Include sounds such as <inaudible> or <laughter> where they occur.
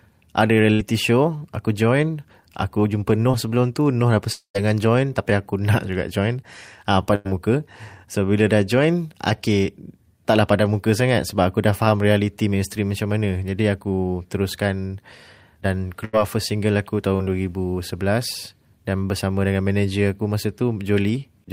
Ada reality show Aku join Aku jumpa Noh sebelum tu Noh dah pesan jangan join Tapi aku <laughs> nak juga join uh, Pada muka So bila dah join Akhir taklah pada muka sangat sebab aku dah faham realiti mainstream macam mana. Jadi aku teruskan dan keluar first single aku tahun 2011 dan bersama dengan manager aku masa tu Jolie,